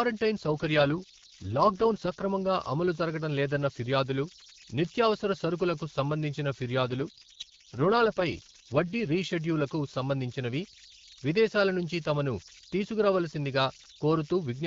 quarantine సౌకర్యాలు, lockdown సక్రమంగా అమలు జరగడం లేదన్న ఫిర్యాదులు, నిత్యావసర సరకులుకు సంబంధించిన ఫిర్యాదులు, రుణాలపై వడ్డీ రీ షెడ్యూలుకు సంబంధించినవి, విదేశాలనుంచి తమను తీసుకురావలసిందిగా కోరుతూ